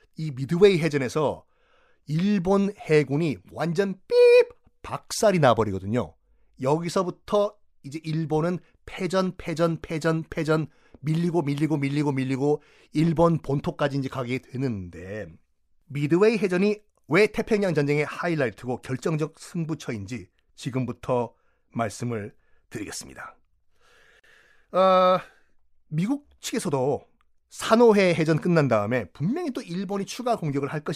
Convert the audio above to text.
이 미드웨이 해전에서 일본 해군이 완전 삐 박살이 나버리거든요. 여기서부터 이제 일본은 패전, 패전, 패전, 패전 밀리고 밀리고 밀리고 밀리고 일본 본토까지 이제 가게 되는데 미드웨이 해전이 왜 태평양 전쟁의 하이라이트고 결정적 승부처인지 지금부터 말씀을 드리겠습니다. 어, 미국 측에서도 산호해 해전 끝난 다음에 분명히 또 일본이 추가 공격을 할